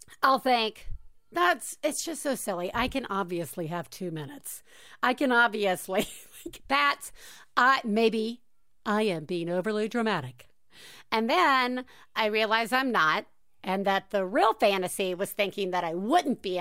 I'll think That's it's just so silly. I can obviously have two minutes. I can obviously like that's I maybe I am being overly dramatic. And then I realize I'm not, and that the real fantasy was thinking that I wouldn't be